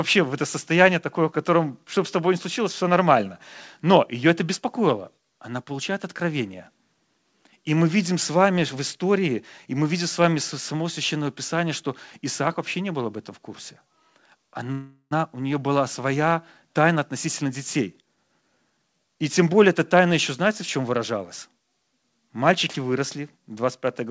вообще в это состояние такое, в котором, чтобы с тобой не случилось, все нормально. Но ее это беспокоило. Она получает откровение – и мы видим с вами в истории, и мы видим с вами само Священного Писания, что Исаак вообще не был об этом в курсе. Она, у нее была своя тайна относительно детей. И тем более эта тайна еще, знаете, в чем выражалась? Мальчики выросли, 25